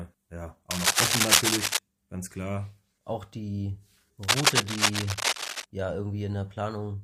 ja auch noch offen natürlich, ganz klar. Auch die Route, die ja irgendwie in der Planung